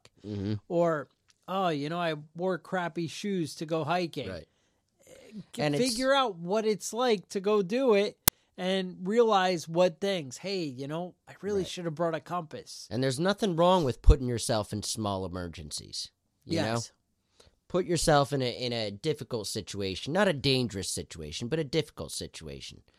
Mm-hmm. Or, oh, you know, I wore crappy shoes to go hiking. Right. And figure out what it's like to go do it and realize what things. Hey, you know, I really right. should have brought a compass. And there's nothing wrong with putting yourself in small emergencies. You yes. know? put yourself in a in a difficult situation, not a dangerous situation, but a difficult situation.